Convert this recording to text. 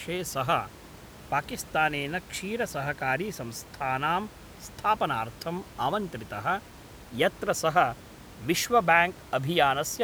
वर्षे सः पाकिस्तानेन क्षीरसहकारीसंस्थानां स्थापनार्थम् आमन्त्रितः यत्र सः विश्वब्याङ्क् अभियानस्य